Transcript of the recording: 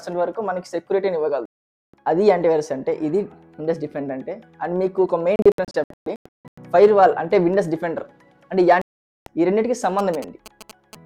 percent వరకు మనకి సెక్యూరిటీని ఇవ్వగలదు అది యాంటీవైరస్ అంటే ఇది విండోస్ డిఫెండర్ అంటే అండ్ మీకు ఒక మెయిన్ డిఫరెన్స్ చెప్పాలి ఫైర్ వాల్ అంటే విండోస్ డిఫెండర్ అంటే ఈ రెండింటికి సంబంధం ఏంటి